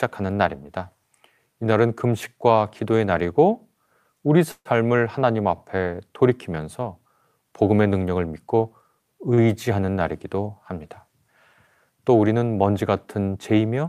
시작하는 날입니다. 이날은 금식과 기도의 날이고 우리 삶을 하나님 앞에 돌이키면서 복음의 능력을 믿고 의지하는 날이기도 합니다. 또 우리는 먼지 같은 죄이며